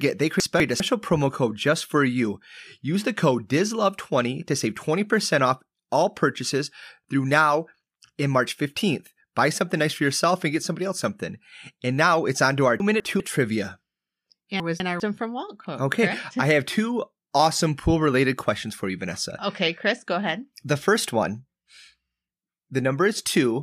forget, they created a special promo code just for you. Use the code DISLOVE20 to save 20% off all purchases through now and March 15th. Buy something nice for yourself and get somebody else something. And now it's on to our two minute trivia. And our wisdom from Walt quote. Okay. Correct? I have two awesome pool related questions for you, Vanessa. Okay, Kris, go ahead. The first one the number is two.